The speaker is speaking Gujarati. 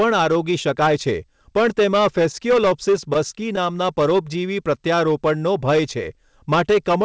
પણ આરોગી શકાય છે પણ તેમાં ફેસ્કીઓલોપ્સીસ બસ્કી નામના પરોપજીવી પ્રત્યારોપણનો ભય છે માટે